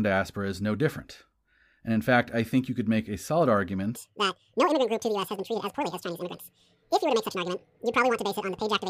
diaspora is no different. And in fact, I think you could make a solid argument that no immigrant group to the U.S. has been treated as poorly as Chinese immigrants. If you were to make such an argument, you'd probably want to base it on the Page Act of